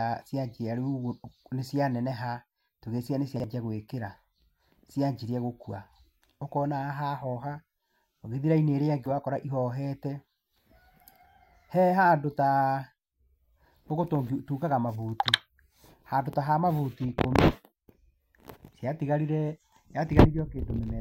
cianjia rĩu ũguo nĩ cianeneha, tũgĩciria nĩ cianjia gwĩkĩra, cianjirie gũkua. Ũkona haha hahoha, ũgĩthiĩ raini ĩrĩa ĩngĩ ũkona ihohete he handũ ta, gũkũ tũgaga mabuti handũ ta ha mabuti ikũmi ,ciatigarire kĩndũ mĩmera